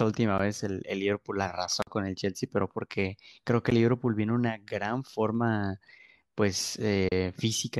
última vez el, el Liverpool arrasó con el Chelsea, pero porque creo que el Liverpool vino en una gran forma pues eh, física